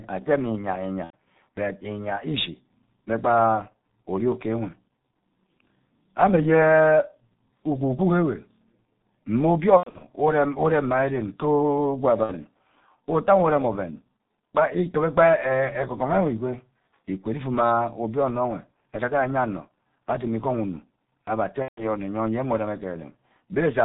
atte mme iya-iya but iya ichi megba ori-okay enwe amaye ke okuku ewe mme obio-onor ure mme ren ku abani utte ame urem oven gba uku-bu gba agon-goni igo, ukberi ivuma obio-onor enwe ayanor udume igon unu abhe atte onor nyor ni mme reme ke ere-ram, gbe